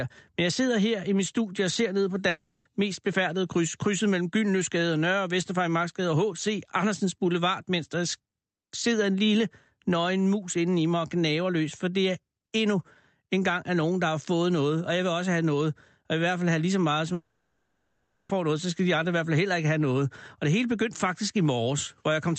Men jeg sidder her i mit studie og ser ned på Danmarks mest befærdede kryds. Krydset mellem Gyldenløsgade og Nørre og Vesterfejmarksgade og H.C. Andersens Boulevard, mens der sidder en lille nøgen mus inden i mig og gnaver løs, for det er endnu engang af nogen, der har fået noget, og jeg vil også have noget, og i hvert fald have lige så meget, som får noget, så skal de andre i hvert fald heller ikke have noget. Og det hele begyndte faktisk i morges, hvor jeg kom